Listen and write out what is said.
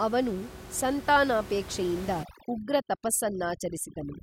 ಅವನು ಸಂತಾನಾಪೇಕ್ಷೆಯಿಂದ ಉಗ್ರ ತಪಸ್ಸನ್ನಾಚರಿಸಿದನು